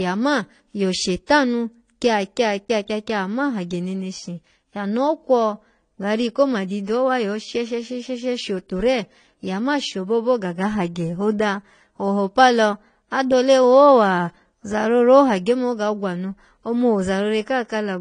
oya ma yoshe tanu kya kya kyakyakya, ama hagye neneshi yano kwo, ga riyi komadidi ho wa yo she sheshe sheshe shoture, yama shobobo gaga hagye oda, ohopalo, adole woho wa? Ozarore ho hagye oma oga gwanu omo wo ozarore ka ka alago